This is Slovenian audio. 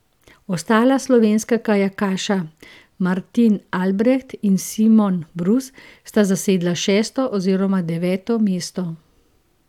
Ostala slovenska kajakaša Martin Albreht in Simon Brus sta zasedla šesto oziroma deveto mesto.